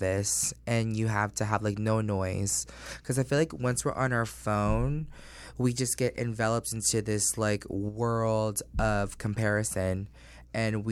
canvas and you have to have like no noise because i feel like once we're on our phone we just get enveloped into this like world of comparison and